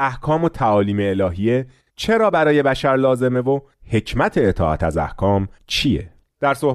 احکام و تعالیم الهیه چرا برای بشر لازمه و حکمت اطاعت از احکام چیه در